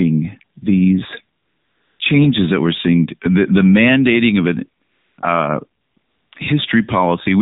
these changes that we're seeing? The, the mandating of a uh, history policy,